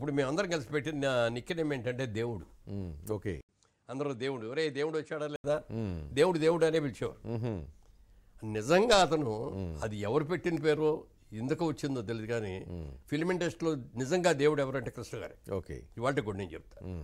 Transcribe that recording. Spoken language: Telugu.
అప్పుడు మేమందరం కలిసి పెట్టిన నిక్కనేం ఏంటంటే దేవుడు ఓకే అందరూ దేవుడు ఎవరే దేవుడు వచ్చాడా లేదా దేవుడు దేవుడు అనే పిలిచేవారు నిజంగా అతను అది ఎవరు పెట్టిన పేరు ఎందుకు వచ్చిందో తెలియదు కానీ ఫిలిం ఇండస్ట్రీలో నిజంగా దేవుడు ఎవరంటే కృష్ణ గారే ఓకే ఇవాళ కూడా నేను చెప్తాను